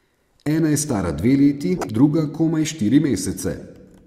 Ena je stara dve leti, druga komaj štiri mesece.